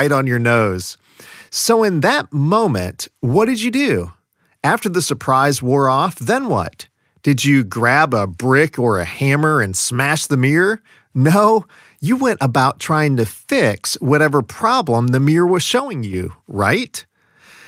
on your nose. So, in that moment, what did you do? After the surprise wore off, then what? Did you grab a brick or a hammer and smash the mirror? No, you went about trying to fix whatever problem the mirror was showing you, right?